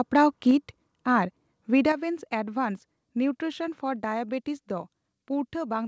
ᱥᱟᱯᱲᱟᱣ ᱠᱤᱴ ᱟᱨ ᱣᱤᱰᱟᱣᱮᱱᱥ ᱮᱰᱵᱷᱟᱱᱥᱰ ᱱᱤᱣᱴᱨᱤᱥᱚᱱ ᱯᱷᱚᱨ ᱰᱟᱭᱟᱵᱮᱴᱤᱥ ᱰᱚ ᱯᱩᱨᱴᱷᱟᱹ ᱵᱟᱝ